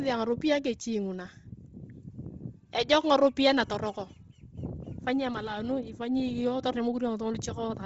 angaropiyae ngesi ngina ejok ngaropiyae na toroko ifanyi emalanu ifanyi iyong toremokin ka ngituna luche